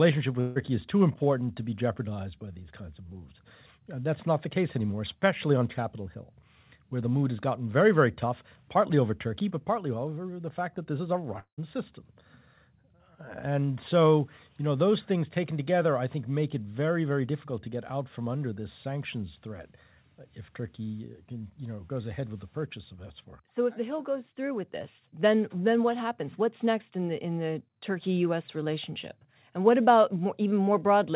relationship with Turkey is too important to be jeopardized by these kinds of moves. Uh, that's not the case anymore, especially on Capitol Hill where the mood has gotten very, very tough, partly over Turkey, but partly over the fact that this is a Russian system. Uh, and so, you know, those things taken together, I think, make it very, very difficult to get out from under this sanctions threat if Turkey uh, can, you know, goes ahead with the purchase of S-4. So if the Hill goes through with this, then then what happens? What's next in the in the Turkey-U.S. relationship? And what about more, even more broadly?